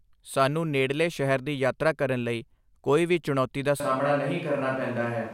ਸਾਨੂੰ ਨੇੜਲੇ ਸ਼ਹਿਰ ਦੀ ਯਾਤਰਾ ਕਰਨ ਲਈ ਕੋਈ ਵੀ ਚੁਣੌਤੀ ਦਾ ਸਾਹਮਣਾ ਨਹੀਂ ਕਰਨਾ ਪੈਂਦਾ ਹੈ।